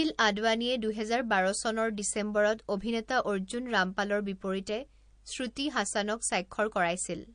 আদৱানীয়ে দুহেজাৰ বাৰ চনৰ ডিচেম্বৰত অভিনেতা অৰ্জুন ৰামপালৰ বিপৰীতে শ্ৰুতি হাছানক স্বাক্ষৰ কৰাইছিল।